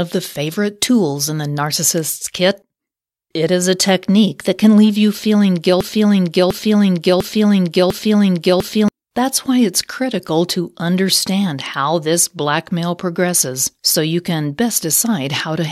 of the favorite tools in the narcissist's kit. It is a technique that can leave you feeling guilty, That's why it's critical to understand how this blackmail progresses so you can best decide how to